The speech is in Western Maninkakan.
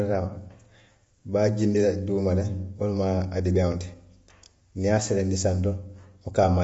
futata a ma, i be a jiindi la duuma le, wo lemu a dibeŋo ti, niŋ i ye selendi santo, wo ka a